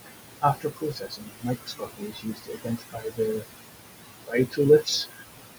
After processing, microscopy is used to identify the phytoliths.